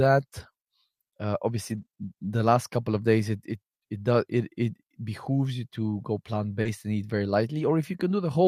that uh, obviously the last couple of days it it it does it it behooves you to go plant based and eat very lightly, or if you can do the whole